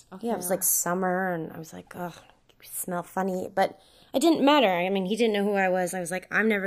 Okay, yeah, it was like summer and I was like, "Oh, smell funny." But it didn't matter. I mean, he didn't know who I was. I was like, "I'm never